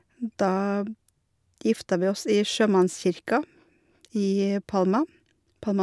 Da gifta vi oss i Sjømannskirka i Palma, Palma